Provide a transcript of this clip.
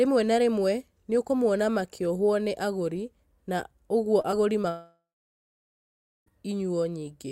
Rĩmwe na rĩmwe nĩũkũmona makĩuhuo ni agũri, na ũguo agũri inyuo nyingĩ.